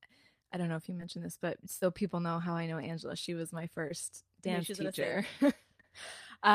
i don't know if you mentioned this but so people know how i know angela she was my first dance yeah, teacher